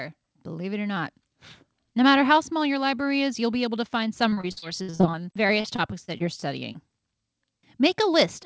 believe it or not. No matter how small your library is, you'll be able to find some resources on various topics that you're studying. Make a list